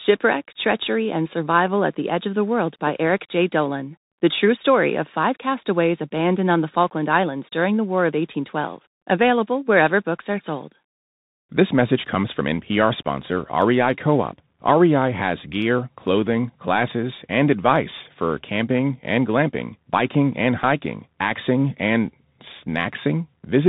Shipwreck, Treachery, and Survival at the Edge of the World by Eric J. Dolin. The true story of five castaways abandoned on the Falkland Islands during the War of 1812. Available wherever books are sold. This message comes from NPR sponsor REI Co op. REI has gear, clothing, classes, and advice for camping and glamping, biking and hiking, axing and snacksing? Visit